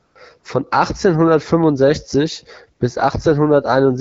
Von achtzehnhundertfünfundsechzig bis achtzehnhunderteinundsiebzig